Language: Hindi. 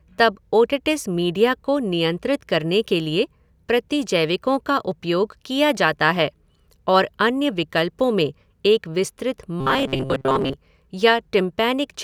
तब ओटिटिस मीडिया को नियंत्रित करने के लिए प्रतिजैविकों का उपयोग किया जाता है और अन्य विकल्पों में एक विस्तृत मायरिंगोटॉमी या टिम्पैनिक